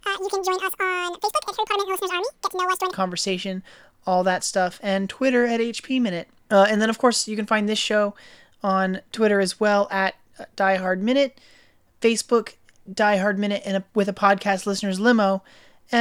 Uh, you can join us on Facebook at Harry Potter Minute and the Listener's Army. Get to know us, join the conversation, all that stuff, and Twitter at HP Minute. Uh, and then, of course, you can find this show on Twitter as well at uh, Die Hard Minute, Facebook Die Hard Minute, and with a podcast listener's limo